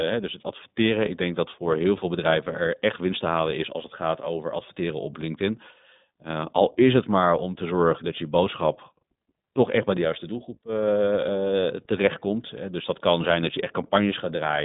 dus het adverteren, ik denk dat voor heel veel bedrijven er echt winst te halen is als het gaat over adverteren op LinkedIn. Eh, al is het maar om te zorgen dat je boodschap toch echt bij de juiste doelgroep eh, terechtkomt. dus dat kan zijn dat je echt campagnes gaat draaien.